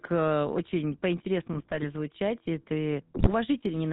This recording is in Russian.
э, очень по-интересному стали звучать, и ты уважительнее,